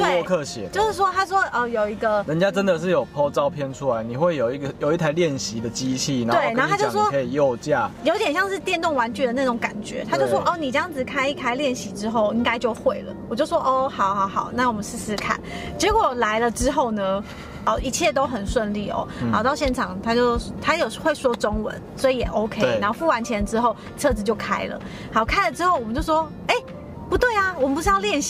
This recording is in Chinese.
客写。就是说，他说呃有一个人家真的是有 PO 照片出来，你会有一个有一台练习的机器，然后对，然后他就说可以右驾，有点像是电动玩具的那种感觉。他就说哦，你这样子开一开练习之后，应该就会了。我就说哦，好好好，那我们试试看。结果来了之后呢？好，一切都很顺利哦。好，到现场他就他有会说中文，所以也 OK。然后付完钱之后，车子就开了。好，开了之后，我们就说，哎，不对啊，我们不是要练